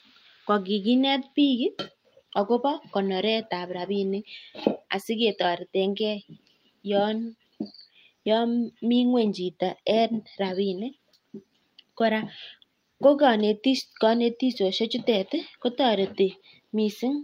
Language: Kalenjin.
kikinet bik akobo konoret ab rabinik asiketaretekee yamii ngony chito tareti